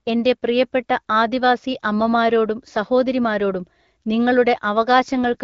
എന്റെ പ്രിയപ്പെട്ട ആദിവാസി അമ്മമാരോടും സഹോദരിമാരോടും നിങ്ങളുടെ അവകാശങ്ങൾക്ക്